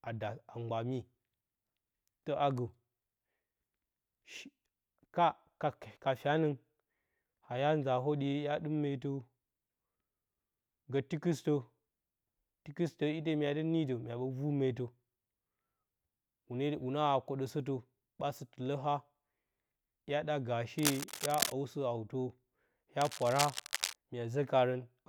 a daasəamgba mye. Tə agə ka kək ka fyanen ayo nza hwoɗye nya ɗɨm meetə gə tikɨstə, tikɨstə ite mya dɨ niidə mya ɓə vuu meetə hwunaa haa kwoɗə sətə ɓast tɨləg, hya ɗa gaashebya au sɨ-autə hya pwaara mya zə kairən